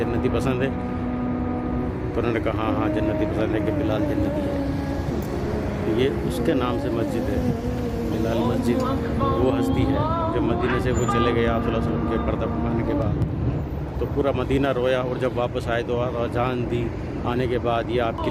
जन्नती पसंद है तो उन्होंने कहा हाँ जन्नती पसंद है कि बिलाल जन्नती है ये उसके नाम से मस्जिद है बिलाल मस्जिद वो हस्ती है जो मदीने से वो चले गए आप के पर्दा फरमाने के बाद तो पूरा मदीना रोया और जब वापस आए तो जान दी आने के बाद ये आप